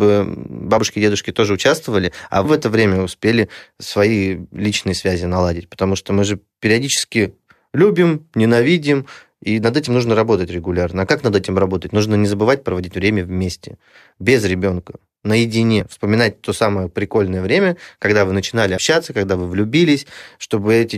бабушки и дедушки тоже участвовали, а в это время успели свои личные связи наладить, потому что мы же периодически любим, ненавидим, и над этим нужно работать регулярно. А как над этим работать? Нужно не забывать проводить время вместе, без ребенка наедине, вспоминать то самое прикольное время, когда вы начинали общаться, когда вы влюбились, чтобы эти